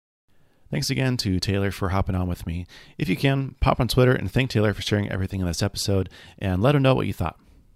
Thanks again to Taylor for hopping on with me. If you can, pop on Twitter and thank Taylor for sharing everything in this episode and let her know what you thought.